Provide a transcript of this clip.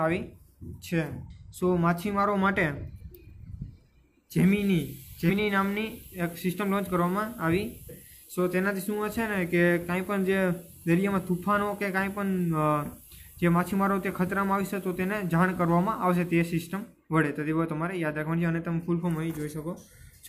આવી છે સો માછીમારો માટે જેમીની જેમિની નામની એક સિસ્ટમ લોન્ચ કરવામાં આવી સો તેનાથી શું છે ને કે કાંઈ પણ જે દરિયામાં તૂફાનો કે કાંઈ પણ જે માછીમારો તે ખતરામાં આવશે તો તેને જાણ કરવામાં આવશે તે સિસ્ટમ વડે તો તેઓ તમારે યાદ રાખવાની છે અને તમે ફૂલ ફોર્મ અહીં જોઈ શકો છો